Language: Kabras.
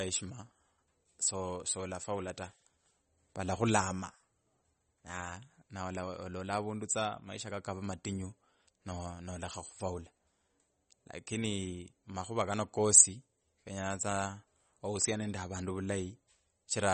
heshima so solafaulu taa, valakhulama aaa olola avundu tsa maisha kako kalavaa matinyu no- nolakha khufaula lakini mumakhuva kana kosi enyatsaa ukhusione nende vandu vulayi shichira